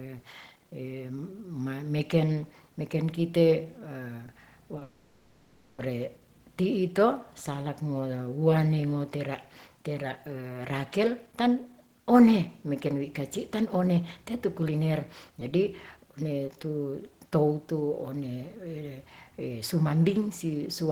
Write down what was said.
meken kite ure ti'ito salak monguane ngotera tera, rakel tan one mekenwi kaci tan te tu kuliner jadi ne tu toutu one sumambing si